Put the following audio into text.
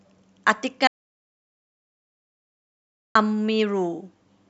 Atiqah Amirul